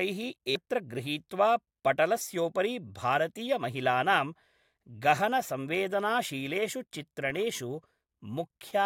एकत्र गृहीत्वा पटलस्योपरि भारतीयमहिलानां गहनसंवेदनाशीलेषु चित्रणेषु मुख्या